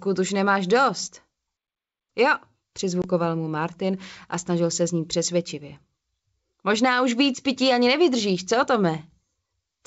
už nemáš dost. Jo, přizvukoval mu Martin a snažil se znít přesvědčivě. Možná už víc pití ani nevydržíš, co Tome?